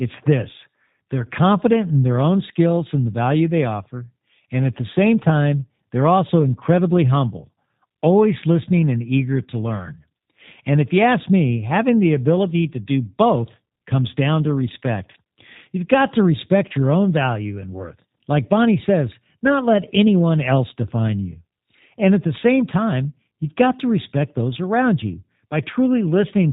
It's this they're confident in their own skills and the value they offer, and at the same time, they're also incredibly humble, always listening and eager to learn. And if you ask me, having the ability to do both comes down to respect. You've got to respect your own value and worth. Like Bonnie says, not let anyone else define you. And at the same time, You've got to respect those around you by truly listening